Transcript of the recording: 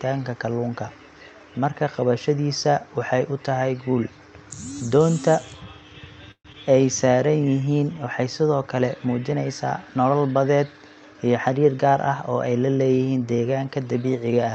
kalluunka, markaa qabashadiisa waxay u tahay guul wayn. Doonta ay saaran yihiin waxay sidoo kale muujinaysaa nolol badeed iyo xariir gaar ah oo ay la leeyihiin deegaanka dabiiciga ah.